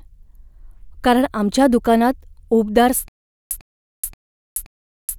कारण आमच्या दुकानात उबदार स्नेह